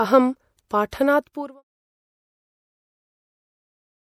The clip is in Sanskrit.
अहं पाठनात्पूर्वं सर्वदा कम्पनम् अनुभवामि।